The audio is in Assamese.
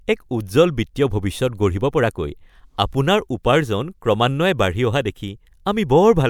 এক উজ্জ্বল বিত্তীয় ভৱিষ্যত গঢ়িব পৰাকৈ আপোনাৰ উপাৰ্জন ক্ৰমান্বয়ে বাঢ়ি অহা দেখি আমি বৰ